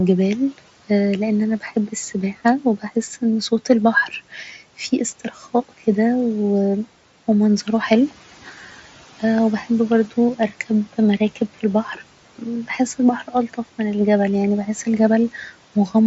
الجبال لأن أنا بحب السباحة و بحس ان صوت البحر فيه استرخاء كده و منظره حلو و بحب برضه اركب مراكب في البحر بحس البحر الطف من الجبل يعين بحس الجبل مغامرة